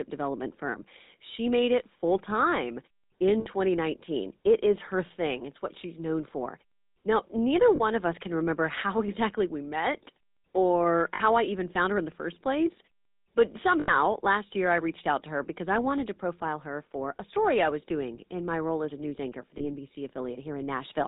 development firm. She made it full time in 2019. It is her thing, it's what she's known for. Now, neither one of us can remember how exactly we met or how I even found her in the first place. But somehow, last year I reached out to her because I wanted to profile her for a story I was doing in my role as a news anchor for the NBC affiliate here in Nashville.